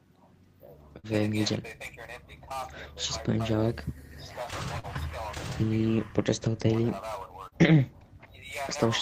W niedzielę. Dziś poniedziałek. I podczas tego daily stało się